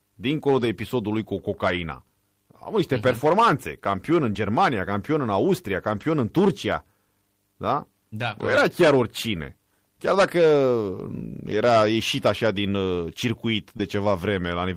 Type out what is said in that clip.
dincolo de episodul lui cu cocaina. Am niște uh-huh. performanțe, campion în Germania, campion în Austria, campion în Turcia, da? Da, Nu Era chiar oricine. Chiar dacă era ieșit așa din uh, circuit de ceva vreme la nivel